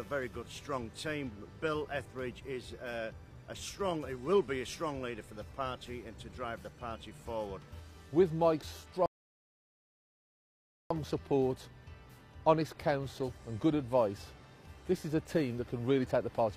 a very good, strong team. Bill Etheridge is uh, a strong, it will be a strong leader for the party and to drive the party forward. With Mike's strong support, honest counsel and good advice, this is a team that can really take the party